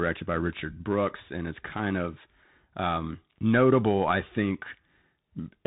directed by Richard Brooks, and is kind of um, notable, I think,